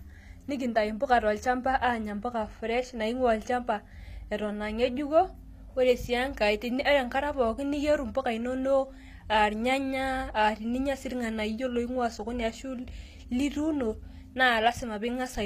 nikintayu mpuka tolchampa aanya mpuka fresh nainguaa olduka eton aa ngejuko, ore sii enkae, ore enkata pookin ninyier mpuku inonon, aarnyanya, aa teninyia sii irnganayio loinguaa sokoni ata ilituuno, ning'asa